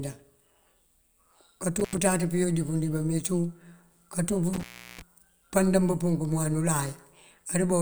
findan. Kanţú pënţaţ pëyooj pun dí bameeţú, kanţú pandëmb punk dí muwan ulay adumbá